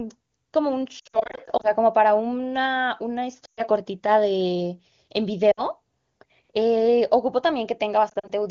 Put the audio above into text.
como un short, o sea, como para una, una historia cortita de, en video. Eh, ocupo también que tenga bastante